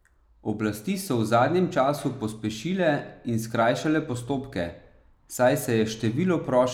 Oblasti so v zadnjem času pospešile in skrajšale postopke, saj se je število prošenj